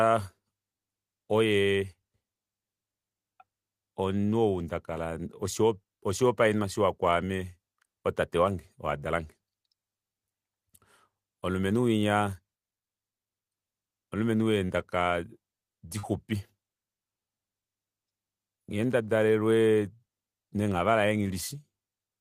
oye omunhu ou ndakala oshihopaenenwa shiwa kwaame otate wange oudalange omulumenhu winya omulumenhu weendaka dixupi ngheendadalwa nenghava laye nghilishi